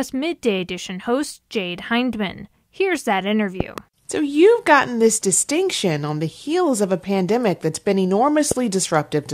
Midday Edition host Jade Hindman. Here's that interview. So you've gotten this distinction on the heels of a pandemic that's been enormously disruptive to